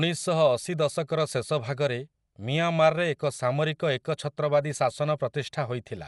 ଉଣେଇଶଶହଅଶି ଦଶକର ଶେଷଭାଗରେ ମିଆଁମାରରେ ଏକ ସାମରିକ ଏକଛତ୍ରବାଦୀ ଶାସନ ପ୍ରତିଷ୍ଠା ହୋଇଥିଲା